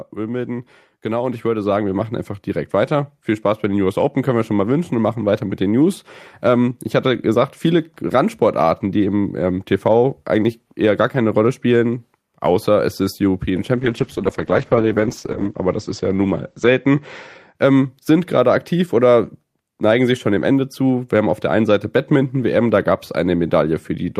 Wimbledon. Genau, und ich würde sagen, wir machen einfach direkt weiter. Viel Spaß bei den US Open können wir schon mal wünschen und machen weiter mit den News. Ähm, ich hatte gesagt, viele Randsportarten, die im ähm, TV eigentlich eher gar keine Rolle spielen, außer es ist European Championships oder vergleichbare Events, ähm, aber das ist ja nun mal selten, ähm, sind gerade aktiv oder neigen sich schon dem Ende zu. Wir haben auf der einen Seite Badminton-WM, da gab es eine Medaille für die